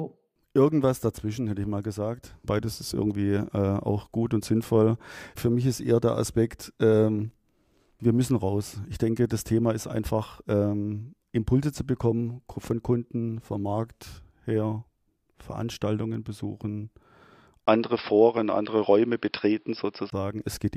Büro? irgendwas dazwischen, hätte ich mal gesagt. Beides ist irgendwie äh, auch gut und sinnvoll. Für mich ist eher der Aspekt, ähm, wir müssen raus. Ich denke, das Thema ist einfach, ähm, Impulse zu bekommen von Kunden, vom Markt her, Veranstaltungen besuchen, andere Foren, andere Räume betreten sozusagen. Es geht